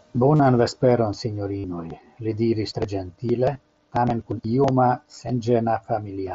Bonan vesperon, sinjorinoj, li diris tre ĝentile, tamen kun ioma, senĝena